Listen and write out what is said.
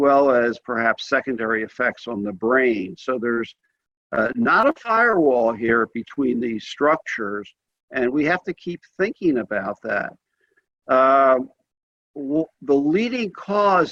well as perhaps secondary effects on the brain. So there's uh, not a firewall here between these structures, and we have to keep thinking about that. Uh, the leading cause